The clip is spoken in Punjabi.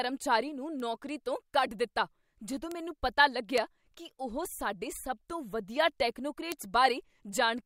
ਕਰਮਚਾਰੀ ਨੂੰ ਨੌਕਰੀ ਤੋਂ ਕੱਢ ਦਿੱਤਾ ਜਦੋਂ ਮੈਨੂੰ ਪਤਾ ਲੱਗਿਆ ਕੀ ਉਹ ਸਾਡੇ ਸਭ ਤੋਂ ਵਧੀਆ ਟੈਕਨੋਕਰੇਟਸ ਬਾਰੇ